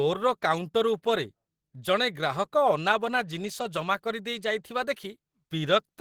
ଷ୍ଟୋରର counter ଉପରେ ଜଣେ ଗ୍ରାହକ ଅନାବନା ଜିନିଷ ଜମା କରିଦେଇ ଯାଇଥିବା ଦେଖି ବିରକ୍ତ